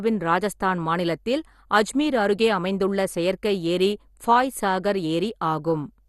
ராஜஸ்தான் மாநிலத்தில் அஜ்மீர் அருகே அமைந்துள்ள செயற்கை ஏரி ஃபாய் சாகர் ஏரி ஆகும்.